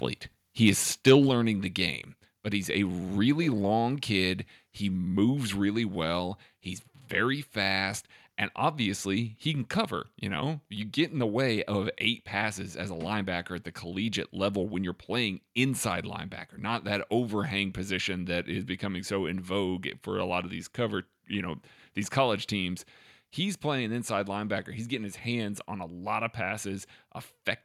He is still learning the game but he's a really long kid. He moves really well. He's very fast. And obviously, he can cover. You know, you get in the way of eight passes as a linebacker at the collegiate level when you're playing inside linebacker, not that overhang position that is becoming so in vogue for a lot of these cover, you know, these college teams. He's playing inside linebacker. He's getting his hands on a lot of passes, affecting